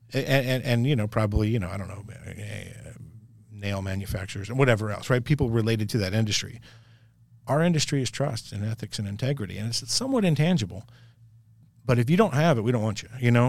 and, and, and you know probably you know I don't know eh, eh, nail manufacturers and whatever else, right? People related to that industry. Our industry is trust and ethics and integrity, and it's somewhat intangible. But if you don't have it, we don't want you, you know.